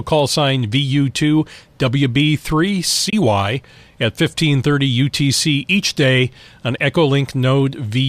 call sign VU2 WB3CY at 15:30 UTC each day on Echolink node